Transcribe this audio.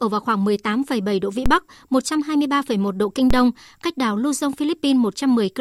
ở vào khoảng 18,7 độ Vĩ Bắc, 123,1 độ Kinh Đông, cách đảo Luzon, Philippines 110